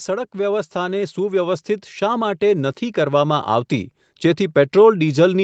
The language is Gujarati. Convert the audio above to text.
સડક વ્યવસ્થાને સુવ્યવસ્થિત શા માટે નથી કરવામાં આવતી, જેથી પેટ્રોલ ડીઝલની